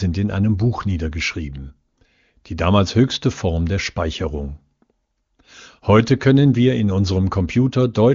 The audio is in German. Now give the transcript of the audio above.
sind in einem Buch niedergeschrieben die damals höchste Form der Speicherung. Heute können wir in unserem Computer